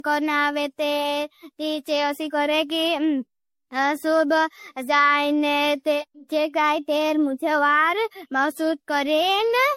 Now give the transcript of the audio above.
करने आवे तेर तीछे असी करें। कि सुब जाएने तेर मुझे वार मसूच करें